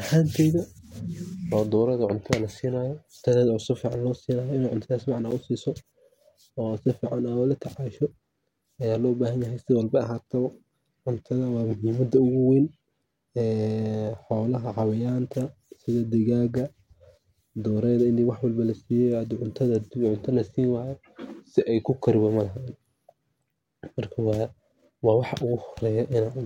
Dhoorada cuntada la siinayo oo si fiican loo siinayo, si fiican loola tacaalo. Muhiimadda ugu weyn xoolaha iyo dhigaagga waa cuntada. Haddii aan la siin, si ay u kori karaan malaha. Waxa ugu horreeya